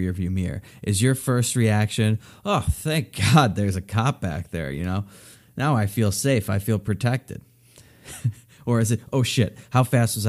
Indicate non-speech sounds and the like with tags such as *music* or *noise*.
rearview mirror, is your first reaction, "Oh, thank God there's a cop back there," you know? Now I feel safe, I feel protected. *laughs* or is it, "Oh shit, how fast was